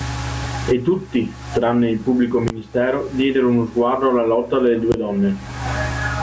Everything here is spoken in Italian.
E tutti, tranne il pubblico ministero, diedero uno sguardo alla lotta delle due donne.